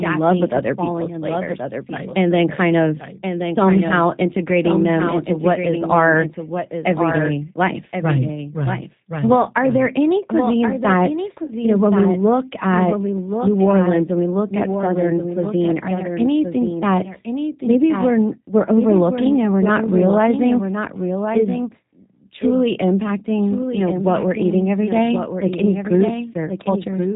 adapting and falling in love with other people's flavors. Right. And then kind of somehow integrating them into what is our everyday life. Right, right. Well, are there any cuisines that, you know, when we look at New Orleans and we look at southern cuisine, are there any things that maybe we're we're overlooking and we're not realizing is truly impacting, you know, what we're eating every day? Like any groups or cultures?